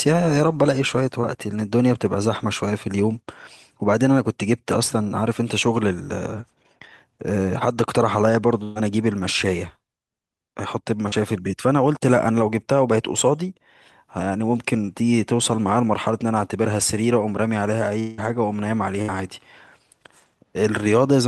يا يا رب الاقي شوية وقت لان الدنيا بتبقى زحمة شوية في اليوم وبعدين انا كنت جبت اصلا عارف انت شغل ال... آه، حد اقترح عليا برضو ان انا اجيب المشاية احط المشاية في البيت فانا قلت لا انا لو جبتها وبقت قصادي يعني ممكن دي توصل معايا لمرحلة ان انا اعتبرها سرير اقوم رامي عليها اي حاجة واقوم نايم عليها عادي الرياضة اذا